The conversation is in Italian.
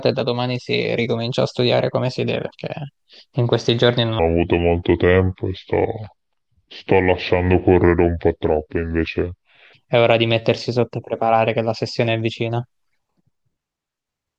e da domani si ricomincia a studiare come si deve, perché in questi giorni non ho avuto molto tempo e sto, sto lasciando correre un po' troppo. Invece è ora di mettersi sotto e preparare che la sessione è vicina.